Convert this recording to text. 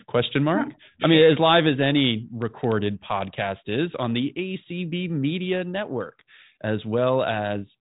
Question mark? I mean, as live as any recorded podcast is on the ACB Media Network, as well as